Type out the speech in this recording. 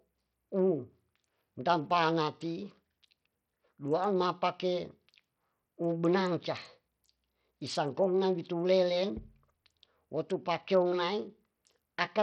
metampana ti duaan mapake mobenang cah isangkonang itulelen, wo tu pakiou nai akad